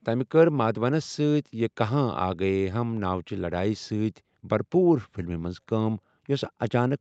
تمہِ كٕر مادھونَس سۭتۍ یہ کہاں آ گئے ہم ناو چہِ لڈایہِ سۭتۍ بھرپوٗر فلمہِ منٛز کٲم ، یوٚسہٕ اچانک